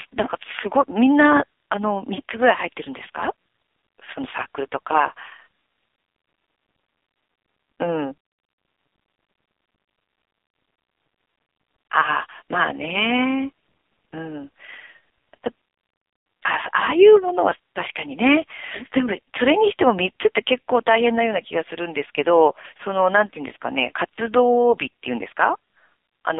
すなんかすごい、みんな、あの、3つぐらい入ってるんですかそのサークルとか。うん。ああ、まあね。うん。あ、ああいうものは確かにね。でも、それにしても3つって結構大変なような気がするんですけど、その、なんていうんですかね、活動日っていうんですかあ